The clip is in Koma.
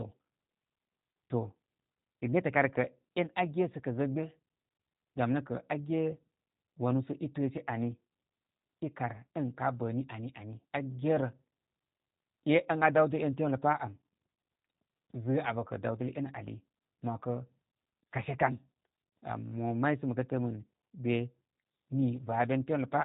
səw. To netə' kar kə en aa gisə kə' zəgbe. Gam nə' kə' ga ge' wanu sə i, tə she ani, karən ka bə' ni ani, ani, aa ge'rə. g ən aa dawdə e'n temlə pa' ām. zə'ə' a abə kə dawdə lə e'nə ali, mo 'wakə kashe kan. Gam mo may sə mə tə'ə' mən be niiva ben temlə pa'